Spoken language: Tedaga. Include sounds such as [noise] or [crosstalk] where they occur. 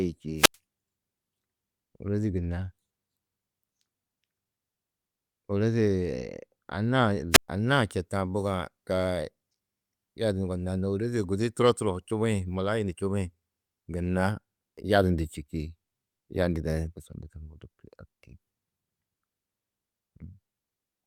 čîi. Ôrozi gunna [noise] ôroze anna-ã, anna-ã četã bugã taa yadundu yugondunãá noo, ôroze gudi turo turo ho čubĩ, mulayunu čubĩ gunna yadundu čîki. [noise]